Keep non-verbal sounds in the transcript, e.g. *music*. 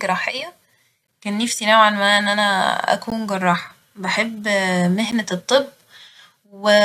الجراحية ، كان نفسي نوعا ما إن أنا أكون جراحة ، بحب *hesitation* مهنة الطب و